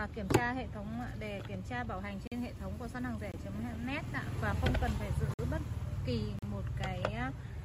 à, kiểm tra hệ thống để kiểm tra bảo hành trên hệ thống của săn hàng rẻ.net ạ và không cần phải giữ bất kỳ một cái